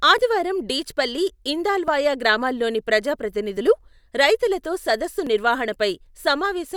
ఆదివారం డీచ్ పల్లి, ఇందాల్వాయ, గ్రామాల్లోని ప్రజాప్రతినిధులు, రైతులతో సదస్సు నిర్వహణపై సమావేశం